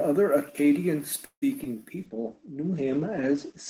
other Akkadian-speaking people knew him as